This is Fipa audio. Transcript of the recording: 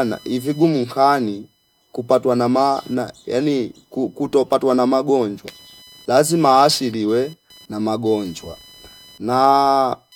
ivigumu kani kupatwa na ma na yani ku- kutopatwa na magonjwa lazima asiliwe na magonjwa na